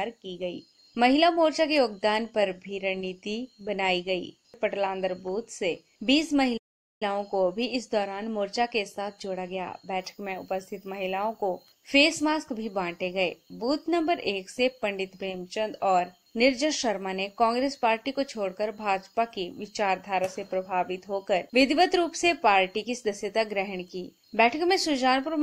की गई महिला मोर्चा के योगदान पर भी रणनीति बनाई गई पटलांदर बूथ से 20 महिलाओं को भी इस दौरान मोर्चा के साथ जोड़ा गया बैठक में उपस्थित महिलाओं को फेस मास्क भी बांटे गए बूथ नंबर एक से पंडित प्रेमचंद और निर्जर शर्मा ने कांग्रेस पार्टी को छोड़कर भाजपा की विचारधारा से प्रभावित होकर विधिवत रूप से पार्टी की सदस्यता ग्रहण की बैठक में सुजानपुर